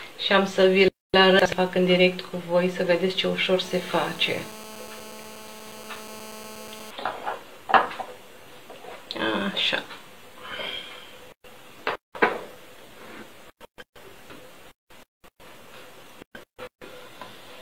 și am să vi-l arăt să fac în direct cu voi să vedeți ce ușor se face.